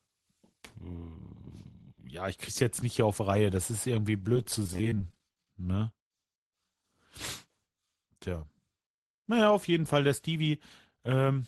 Ja, ich krieg's jetzt nicht hier auf Reihe. Das ist irgendwie blöd zu sehen. Ne? Tja. Naja, auf jeden Fall, der Stevie ähm,